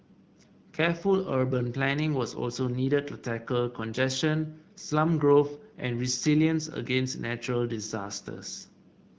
careful urban planning was also needed to tackle congestion slum growth and resilience against natural disasters